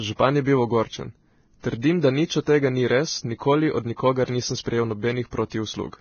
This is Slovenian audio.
Župan je bil ogorčen: ''Trdim, da nič od tega ni res, nikoli od nikogar nisem sprejel nobenih protiuslug.